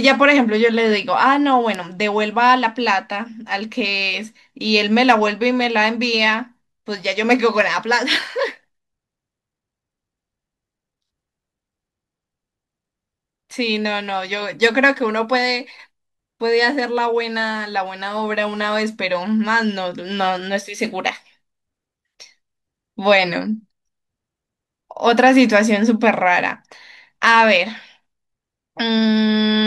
ya, por ejemplo, yo le digo, ah, no, bueno, devuelva la plata al que es, y él me la vuelve y me la envía, pues ya yo me quedo con la plata. Sí, no, no, yo, yo creo que uno puede, puede hacer la buena, la buena obra una vez, pero más no, no, no estoy segura. Bueno, otra situación súper rara. A ver, mm,